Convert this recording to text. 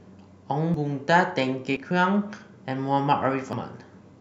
Ong Boon Tat Tan Kek Hiang and Muhammad Ariff Ahmad